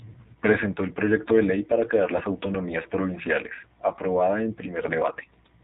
Presentó el Proyecto de Ley para crear las Autonomías Provinciales, aprobada en primer debate.